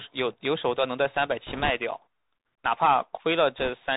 有有手段能在三百七卖掉，哪怕亏了这三